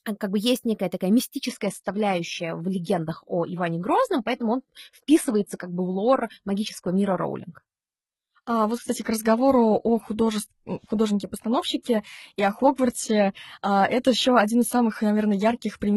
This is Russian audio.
как бы есть некая такая мистическая составляющая в легендах о Иване Грозном, поэтому он вписывается как бы в лор магического мира Роулинг. А, вот, кстати, к разговору о художественном художники-постановщики, и о Хогвартсе. А, это еще один из самых, наверное, ярких примеров